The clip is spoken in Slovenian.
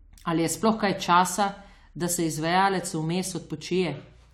Ali je sploh kaj časa, da se izvajalec vmes odpočije?